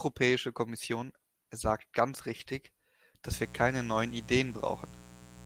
Europäische Kommission sagt ganz richtig, dass wir keine neuen Ideen brauchen.